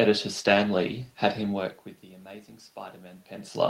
editor Stan Lee had him work with "The Amazing Spider-Man" penciler